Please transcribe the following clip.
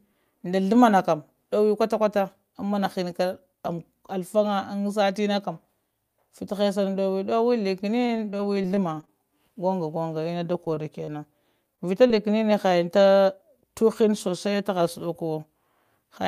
da ghluma na kam nowa kwata-kwata ana hənukana alfaŋga an sitəna kəm, fita hjausa na ɗowa ɗowe ləkənən, ɗowe ghlumma, guŋga-guŋga inna da korə kanaŋ, vita litinin hayəŋ tuyən so sai taha suɗoke